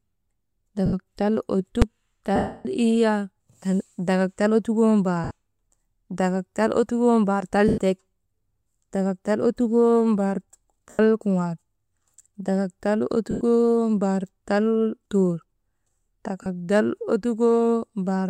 dakak tal ottuk tal iyyaa, tal, dakak tal ottukoo mbaar, dakak tal ottukoo mbaar tal tek, dakak tal ottukoo mbaar tal kuŋaal, dakak tal ottukoo mbaar tal tuur, dakak tal ottukoo mbaar